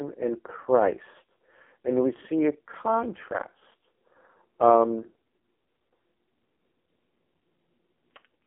and Christ, and we see a contrast. Um,